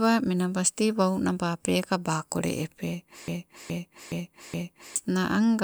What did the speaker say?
tewa menabas tei wan naba pekaba kole epe. na